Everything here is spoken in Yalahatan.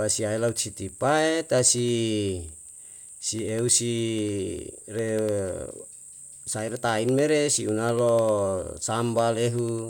siyae lau si tipae tae si eu si re saire taim mere, si unalo sambal ehu,